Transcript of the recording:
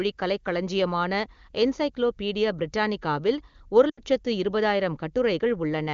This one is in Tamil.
கலைக்களஞ்சியமான என்சைக்ளோபீடியா பிரிட்டானிகாவில் ஒரு லெட்சத்து இருபதாயிரம் கட்டுரைகள் உள்ளன.